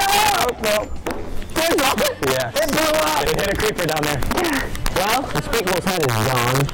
Oh, did I drop it? Yeah. It blew up. It hit a creeper down there. Yeah. Well, the speakable's head is gone.